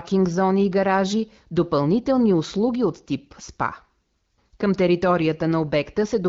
паркинг зони и гаражи, допълнителни услуги от тип спа. Към територията на обекта се